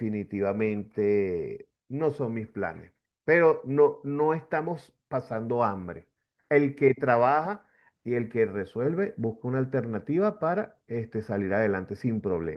definitivamente no son mis planes. Pero no, no estamos pasando hambre. El que trabaja y el que resuelve busca una alternativa para este, salir adelante sin problema.